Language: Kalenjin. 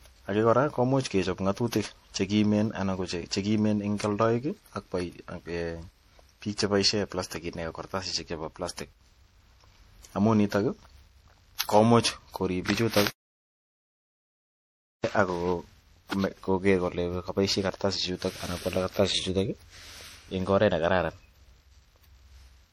Age kora komuch kechop ng'atutik che kimen eng' aldaik ak piik che paishe plastikinik ak kartasishek chepo plastik. Amu nitok komuch korip pichutok ak koker kole kapaishe kartasishechutok anan ko alda kartasishechutok eng' oret ne kararan.